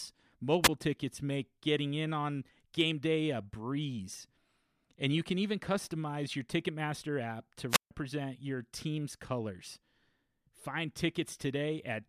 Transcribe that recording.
mobile tickets make getting in on game day a breeze. And you can even customize your Ticketmaster app to represent your team's colors. Find tickets today at